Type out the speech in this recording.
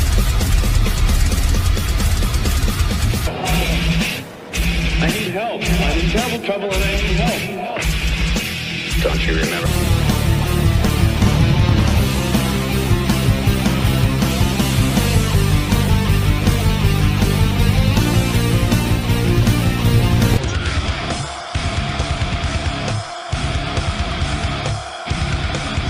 travel trouble and I need help. Don't you remember?